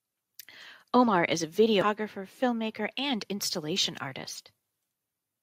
Omar is a video photographer, filmmaker, and installation artist.